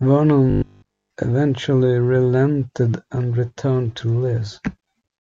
Vernon eventually relented and returned to Liz.